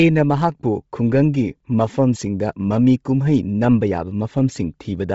ꯔꯦꯅꯃꯍꯥꯛꯄꯨ ꯈꯨꯡꯒꯪꯒꯤ ꯃꯐꯝꯁꯤꯡꯗ ꯃꯃꯤ ꯀꯨꯝꯍꯩ ꯅꯝꯕ ꯌꯥꯕ ꯃꯐꯝꯁꯤꯡ ꯊꯤꯕꯗ